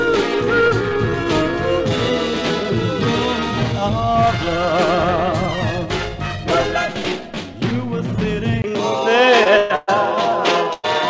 moon of love. You were sitting there,